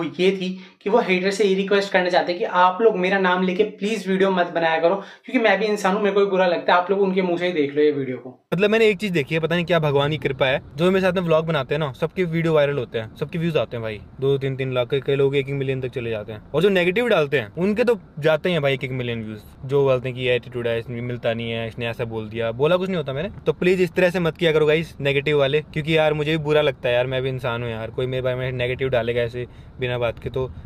ये थी कि वो हेटर से ये रिक्वेस्ट करना चाहते कि आप लोग मेरा नाम लेके प्लीज़ वीडियो मत बनाया करो क्योंकि मैं भी इंसान हूँ मेरे को भी बुरा लगता है आप लोग उनके मुंह से ही देख लो ये वीडियो को मतलब मैंने एक चीज़ देखी है पता नहीं क्या भगवान की कृपा है जो मेरे साथ में ब्लॉग बनाते हैं ना सबके वीडियो वायरल होते हैं सबके व्यूज आते हैं भाई दो तीन तीन लाख कई लोग एक एक मिलियन तक चले जाते हैं और जो नेगेटिव डालते हैं उनके तो जाते हैं भाई एक एक मिलियन व्यूज जो बोलते हैं कि एटीट्यूड है इसमें मिलता नहीं है इसने ऐसा बोल दिया बोला कुछ नहीं होता मैंने तो प्लीज़ इस तरह से मत किया करो गाइस नेगेटिव वाले क्योंकि यार मुझे भी बुरा लगता है यार मैं भी इंसान हूँ यार कोई मेरे बारे में नेगेटिव डालेगा ऐसे बिना बात के तो